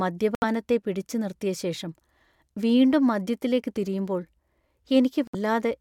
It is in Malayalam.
മദ്യപാനത്തെ പിടിച്ച് നിർത്തിയ ശേഷം വീണ്ടും മദ്യത്തിലേക്ക് തിരിയുമ്പോൾ എനിക്ക് വല്ലാതെ